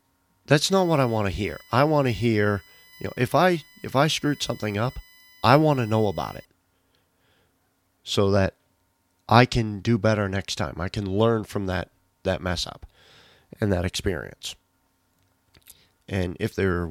that's not what I want to hear. I want to hear, you know, if I if I screwed something up, I want to know about it so that I can do better next time. I can learn from that that mess up and that experience. And if there are